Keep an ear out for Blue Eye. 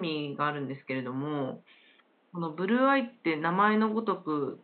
があるんですけれどもこのブルーアイって名前のごとく、